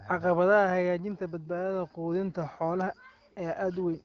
Caqabadaha hagaajinta badbaadada quudinta xoolaha ayaa aad u weyn.